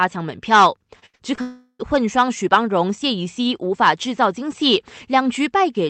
强门票。只可混双许邦荣谢怡西无法制造惊喜，两局败给